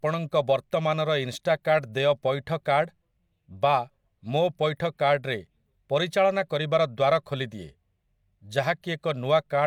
ଆପଣଙ୍କ ବର୍ତ୍ତମାନର ଇନ୍‌ଷ୍ଟାକାର୍ଟ୍‌ ଦେୟ ପୈଠ କାର୍ଡ଼ ବା 'ମୋ ପୈଠ କାର୍ଡ଼' ରେ ପରିଚାଳନା କରିବାର ଦ୍ୱାର ଖୋଲିଦିଏ, ଯାହାକି ଏକ ନୂଆ କାର୍ଡ଼